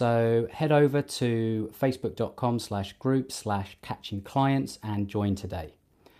So head over to facebook.com slash group slash catching clients and join today.